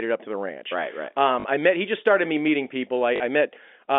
it up to the ranch. Right, right. Um, I met. He just started me meeting people. I, I met